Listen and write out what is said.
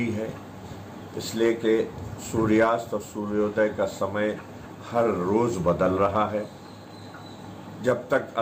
है इसलिए कि सूर्यास्त और सूर्योदय का समय हर रोज़ बदल रहा है जब तक